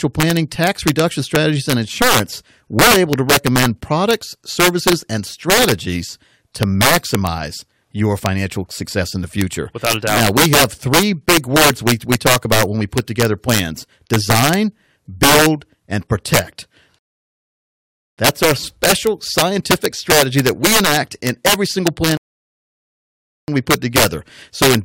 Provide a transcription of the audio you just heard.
planning, tax reduction strategies, and insurance, we're able to recommend products, services, and strategies to maximize your financial success in the future. Without a doubt. Now, we have three big words we, we talk about when we put together plans design, build, and protect. That's our special scientific strategy that we enact in every single plan we put together. So